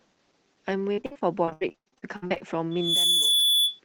I am waiting for Broderick to come back from Minden Road